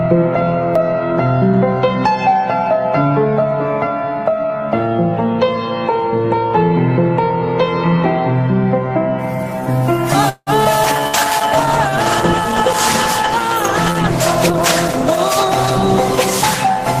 you.